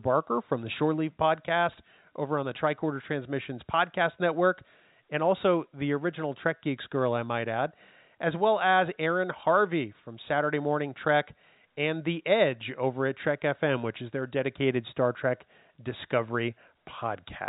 Barker from the Shore Leave podcast over on the Tricorder Transmissions Podcast Network, and also the original Trek Geeks girl, I might add, as well as Aaron Harvey from Saturday Morning Trek and The Edge over at Trek FM, which is their dedicated Star Trek Discovery podcast.